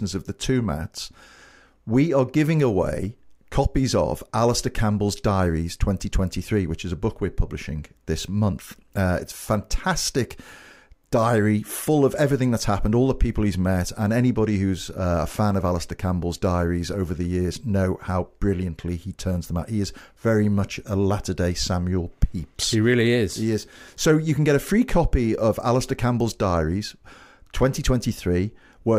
of the two Matts. We are giving away copies of Alistair Campbell's Diaries 2023, which is a book we're publishing this month. Uh, it's fantastic diary full of everything that's happened, all the people he's met, and anybody who's uh, a fan of Alistair Campbell's diaries over the years know how brilliantly he turns them out. He is very much a latter day Samuel Pepys. He really is. He is. So you can get a free copy of Alistair Campbell's diaries, 2023 worth